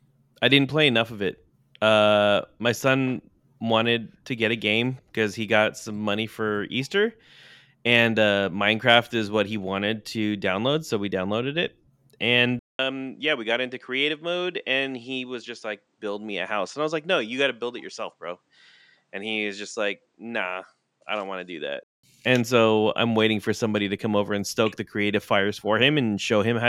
I didn't play enough of it uh, my son wanted to get a game because he got some money for Easter, and uh, Minecraft is what he wanted to download, so we downloaded it. And um, yeah, we got into creative mode, and he was just like, "Build me a house," and I was like, "No, you got to build it yourself, bro." And he is just like, "Nah, I don't want to do that." And so I'm waiting for somebody to come over and stoke the creative fires for him and show him how